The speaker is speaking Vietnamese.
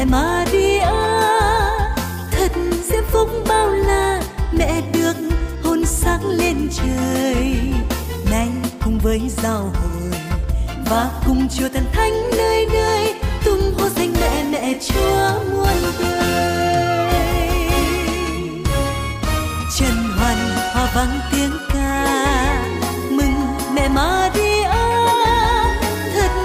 chơi nay cùng với giao hồi và cùng chùa thần thánh nơi nơi tung hô danh mẹ mẹ chúa muôn đời trần hoàn hoa vang tiếng ca mừng mẹ maria thật